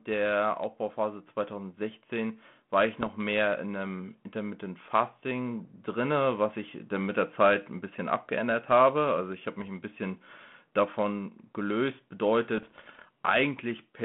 der Aufbauphase 2016 war ich noch mehr in einem Intermittent Fasting drinne, was ich dann mit der Zeit ein bisschen abgeändert habe. Also ich habe mich ein bisschen davon gelöst. Bedeutet eigentlich per